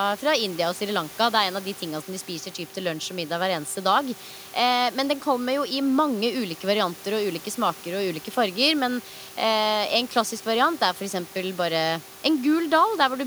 fra, India og Sri Lanka. Det er en av de tingene som de spiser typ til lunsj og middag hver eneste dag. Eh, men den kommer jo i mange ulike varianter og ulike smaker og ulike farger. Men eh, en klassisk variant er for eksempel bare en gul dal, der hvor du